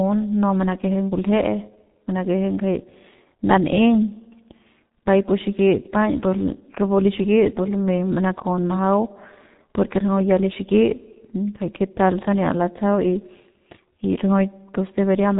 y no manakeje ngulje manakeje kjay ndan'eiñ pai pu xikit paiñ pus rapu li xikit pus lumey malakjun majau porque rajuik ya li xikit ngajay que tal sania latsajau y rajuik pues debería